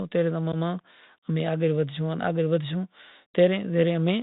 آپوی کہ